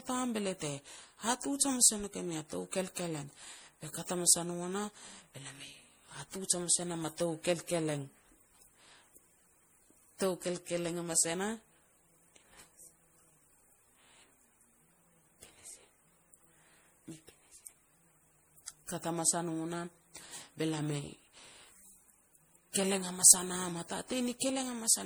am be lia te hatuj hamas e nouk e mi a tou kelkeleng." Be kat hamas a no nah, be lam e hatuj hamas e nam a tou kelkeleng. Tou kelkeleng hamas e nah, kat hamas a no nah, be lam e keleng hamas a nam hatatei ni keleng hamas a